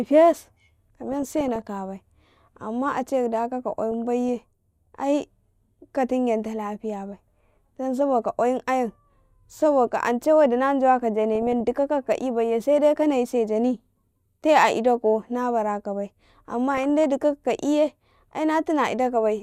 gfes kanmen sena ka bai amma ince da ka'ka kwayin baiye ai ka tungenta lafiya bai dan saboka kwayin ayan dan saboka ance waɗi na jawaka jane men duka ka kaka'i bai ye se de kanese jani tai a idakau nabara ka bai amma in dedka ka ka'i ye ai na tuna a daka bai,